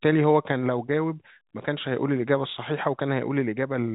هو كان لو جاوب ما كانش هيقول الإجابة الصحيحة وكان هيقول الإجابة ال-